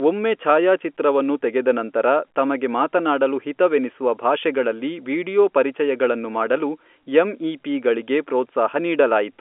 ಒಮ್ಮೆ ಛಾಯಾಚಿತ್ರವನ್ನು ತೆಗೆದ ನಂತರ, ತಮಗೆ ಮಾತನಾಡಲು ಹಿತವೆನಿಸುವ ಭಾಷೆಗಳಲ್ಲಿ ವೀಡಿಯೊ ಪರಿಚಯಗಳನ್ನು ಮಾಡಲು ಎಮ್ ಇ ಪಿ ಗಳಿಗೆ ಪ್ರೋತ್ಸಾಹ ನೀಡಲಾಯಿತು.